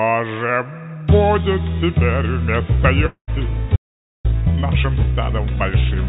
же будет теперь вместо Йоси Нашим стадом большим